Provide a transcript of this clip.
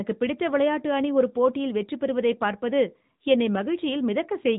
எனக்குப் பிடித்த விளையாட்டு அணி ஒரு போட்டியில் வெற்றி பெறுவதைப் பார்ப்பது என்னை மகிழ்ச்சியில் மிதக்கச்